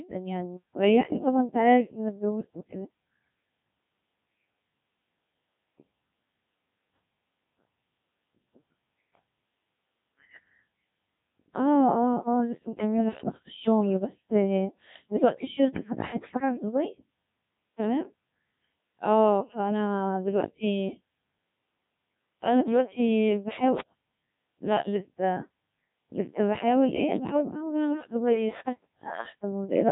جدا يعني وريحني طبعا انت عارف ان انا اتجوزت وكده اه اه اه لسه مكملة في نفس الشغل بس آه، دلوقتي الشركة فتحت فرع في دبي تمام اه فانا دلوقتي فانا دلوقتي بحاول لا لسه لسه بحاول ايه بحاول معاهم ان انا اروح دبي حاسة احسن ولا ايه